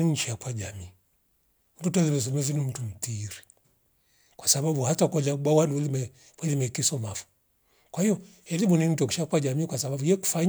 nivu mshia kwa jamii ndute mndu mtiri kwasabu hata kola ubwabwa ndulime uvimiki soma vo kwa hio elimu ni mndo kishakuwa jami kwa sababu ye kufanya